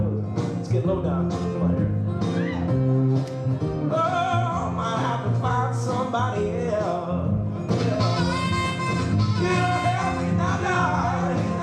else. Let's get low down. Come on here. Oh, I have to find somebody else.